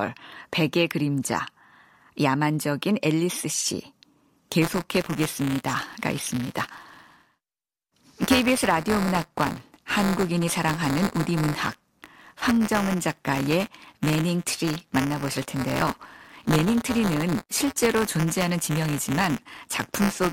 백의 그림자, 야만적인 앨리스 씨, 계속해 보겠습니다가 있습니다. KBS 라디오 문학관, 한국인이 사랑하는 우리 문학, 황정은 작가의 매닝트리 만나보실 텐데요. 매닝트리는 실제로 존재하는 지명이지만 작품 속에